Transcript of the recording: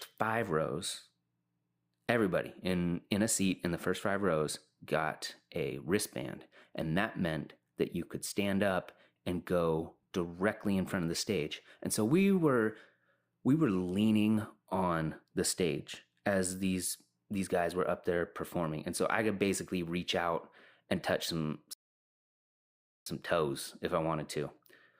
five rows, everybody in, in a seat in the first five rows got a wristband. And that meant that you could stand up and go directly in front of the stage. And so we were we were leaning on the stage as these these guys were up there performing. And so I could basically reach out and touch some some toes if I wanted to.